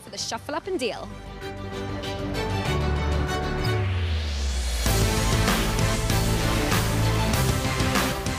for the shuffle up and deal.